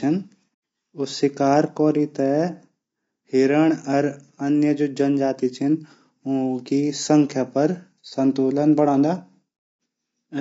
छन। ऊ शिकार कौरू थै। हिरण और अन्य जनजातियों थै। ऊंकी संख्या पर संतुलन बणाणू